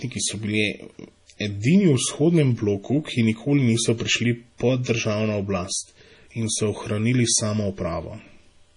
so bili edini v vzhodnem bloku, ki nikoli niso prišli pod državno oblast, in so ohranili samoupravo.